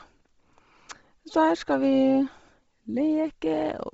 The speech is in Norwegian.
Så her skal vi leke og